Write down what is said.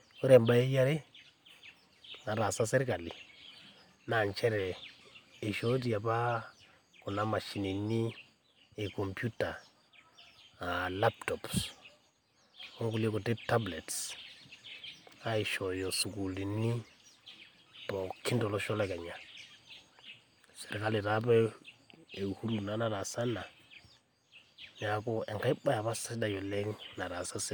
ore embaye yare nataasa serkali naa inchere esishootie apa kuna mashinini e computer aishooyo isukuulini pookin tolosho lekenya serkali taa eu Uhuru nataasa ina neeku enkae baye apa sidai nataasa